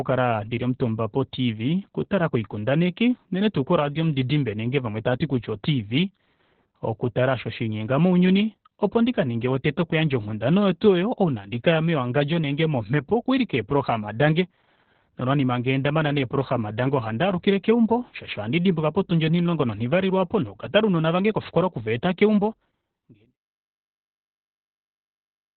okukala ndili omutumba po tv okutala koikundaneki unene tuu ko radio yomudidimbe nenge vamwe taati kutya o tv okutala osho shalinyenga mounyuni opo ndikaninge wotete okuyandja onghundana oyo twoo oyo ouna handikaya mewangadjo ile momepo okuwilika eeprograma dange nolwanima ngee ndamane neeprograma dange ohandaalukile keumbo shaashi ohandi dimbuka potundi onimulongo nonivali lwaapo noku katala ounona vange kofikola okuvaeta keumbo ngee ndevalulile keumbo nena